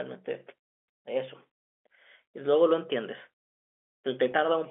realmente eso. Y luego lo entiendes, pero te tarda un